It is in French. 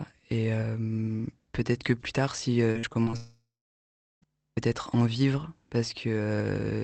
Et peut-être que plus tard si je commence peut-être en vivre parce que